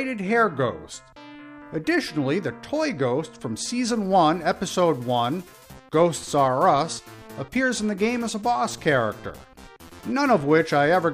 hair ghost. Additionally, the toy ghost from Season 1, Episode 1, Ghosts Are Us, appears in the game as a boss character, none of which I ever